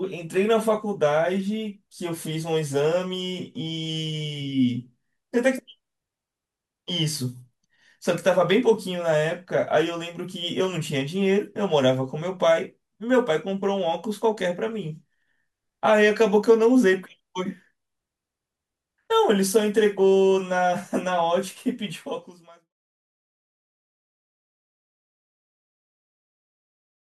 entrei na faculdade, que eu fiz um exame e até que isso. Só que tava bem pouquinho na época, aí eu lembro que eu não tinha dinheiro, eu morava com meu pai. e Meu pai comprou um óculos qualquer para mim. Aí acabou que eu não usei. porque foi- Não, ele só entregou na, na ótica e pediu óculos mais barato. É,